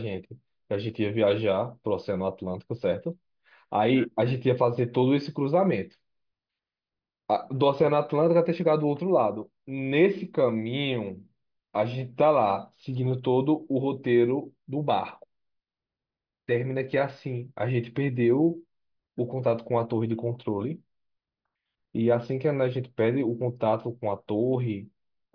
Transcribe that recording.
gente que a gente ia viajar pro Oceano Atlântico, certo? Aí a gente ia fazer todo esse cruzamento a- do Oceano Atlântico até chegar do outro lado. Nesse caminho, a gente tá lá seguindo todo o roteiro do barco. Termina que é assim, a gente perdeu o contato com a torre de controle. E assim que a gente perde o contato com a torre,